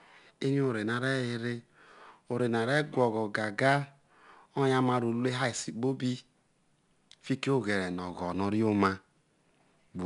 ore nare were ore na re guogho gaga oye ama roru ehaa esikpobi fiki oghere no ogho na orie oma gbe